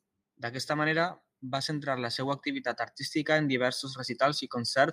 D'aquesta manera, va centrar la seva activitat artística en diversos recitals i concerts